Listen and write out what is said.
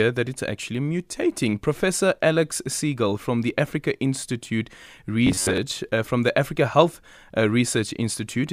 that it's actually mutating. Professor Alex Sigal from the Africa Institute Research, uh, from the Africa Health uh, Research Institute,